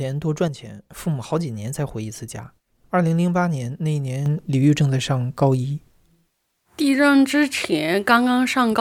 钱多赚钱，父母好几年才回一次家。二零零八年那一年，李玉正在上高一。地震之前，刚刚上